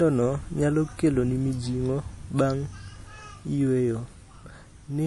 nindono nyalo keloni mijing'o bang' yweyo.